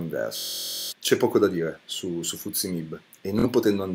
l'inverso. C'è poco da dire su, su Mib e non potendo andare